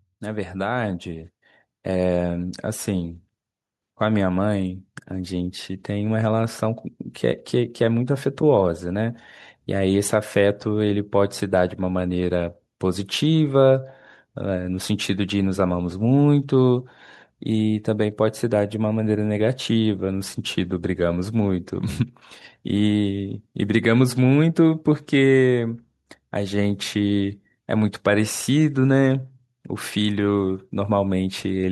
na verdade, é assim. Com a minha mãe, a gente tem uma relação com- que é, que, que é muito afetuosa, né? E aí esse afeto, ele pode se dar de uma maneira positiva, eh, no sentido de nos amamos muito, e também pode se dar de uma maneira negativa, no sentido brigamos muito. E, e brigamos muito porque a gente é muito parecido, né? O filho, normalmente,